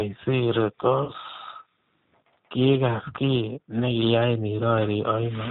Siri tos kigaas kiiy negiyain irori oino